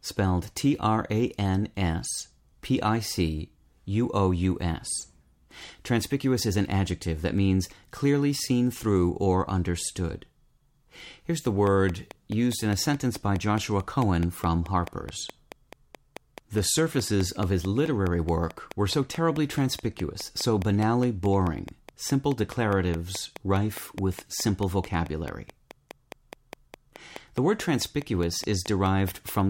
spelled T R A N S P I C U O U S. Transpicuous is an adjective that means clearly seen through or understood. Here's the word used in a sentence by Joshua Cohen from Harper's. The surfaces of his literary work were so terribly transpicuous, so banally boring, simple declaratives rife with simple vocabulary. The word transpicuous is derived from